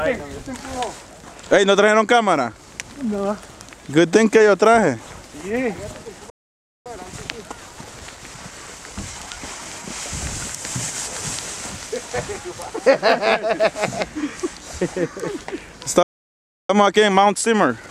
Ey, ¿no trajeron cámara? No. Good thing que yo traje. Sí. Estamos aquí en Mount Seymour.